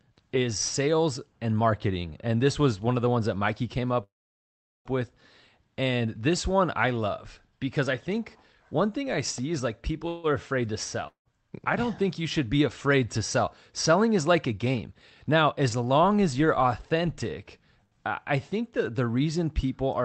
is sales and marketing. And this was one of the ones that Mikey came up with. And this one I love because I think one thing I see is like people are afraid to sell. I don't think you should be afraid to sell. Selling is like a game. Now, as long as you're authentic, I think that the reason people are